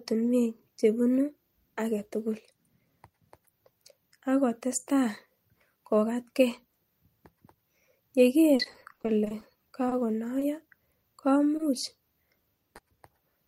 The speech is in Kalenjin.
kokwotinwek chebunu agetugul akotesta kokatge yeker kole kakonoiyo komuch